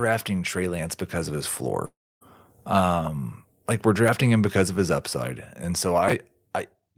drafting Trey Lance because of his floor. Um, like we're drafting him because of his upside. And so I I